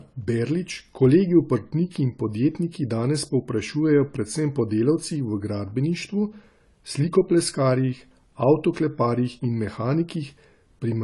Berlič, kolegi obrtniki in podjetniki danes povprašujejo predvsem po delavcih v gradbeništvu, slikopleskarjih, avtokleparjih in mehanikih,